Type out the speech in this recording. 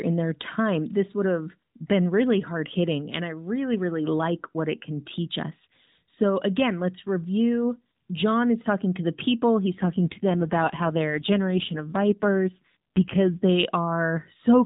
in their time, this would have been really hard hitting, and I really, really like what it can teach us. So, again, let's review. John is talking to the people, he's talking to them about how they're a generation of vipers because they are so